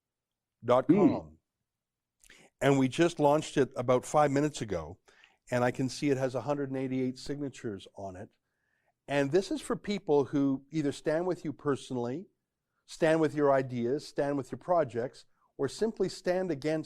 Mm. And we just launched it about five minutes ago. And I can see it has 188 signatures on it. And this is for people who either stand with you personally, stand with your ideas, stand with your projects, or simply stand against